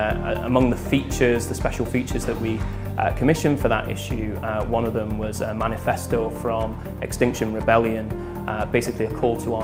uh, among the features, the special features that we uh, for that issue. Uh, one of them was a manifesto from Extinction Rebellion, uh, basically a call to